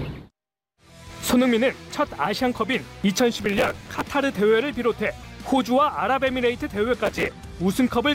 손흥민은 첫 아시안컵인 2011년 카타르 대회를 비롯해 호주와 아랍에미레이트 대회까지 우승컵을